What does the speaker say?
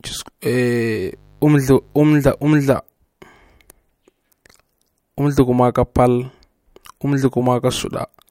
unthukuma ka pal, unthlukuma ka suɗa,